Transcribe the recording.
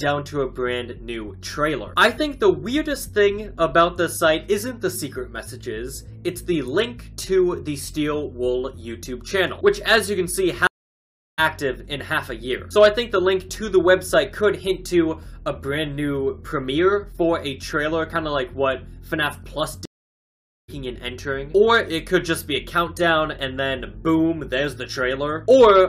down to a brand new trailer. I think the weirdest thing about the site isn't the secret messages, it's the link to the Steel Wool YouTube channel, which as you can see hasn't active in half a year. So I think the link to the website could hint to, a brand new premiere for a trailer, kind of like what FNAF Plus did Breaking and Entering. Or it could just be a countdown and then boom, there's the trailer. Or